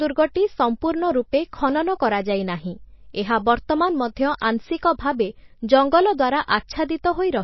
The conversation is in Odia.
ଦୁର୍ଗଟି ସମ୍ପୂର୍ଣ୍ଣ ରୂପେ ଖନନ କରାଯାଇ ନାହିଁ । ଏହା ବର୍ତ୍ତମାନ ମଧ୍ୟ ଆଂଶିକ ଭାବେ ଜଙ୍ଗଲ ଦ୍ୱାରା ଆଚ୍ଛାଦିତ ହୋଇ